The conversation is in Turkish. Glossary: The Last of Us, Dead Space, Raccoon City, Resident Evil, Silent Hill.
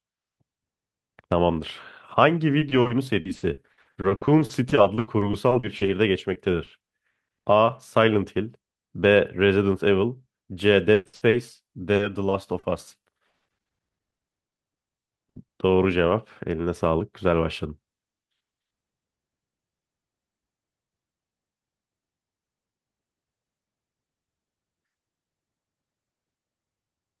Tamamdır. Hangi video oyunu serisi? Raccoon City adlı kurgusal bir şehirde geçmektedir. A. Silent Hill B. Resident Evil C. Dead Space D. The Last of Us Doğru cevap. Eline sağlık. Güzel başladın.